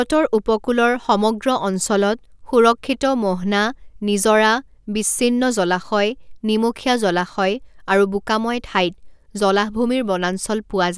ভাৰতৰ উপকূলৰ সমগ্ৰ অঞ্চলত সুৰক্ষিত মোহনা, নিজৰা, বিচ্ছিন্ন জলাশয়, নিমখীয়া জলাশয় আৰু বোকাময় ঠাইত জলাহভূমিৰ বনাঞ্চল পোৱা